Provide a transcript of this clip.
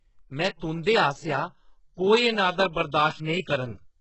में तुंʼदे आसेआ कोई अनादर बर्दाश्त नेईं करङ।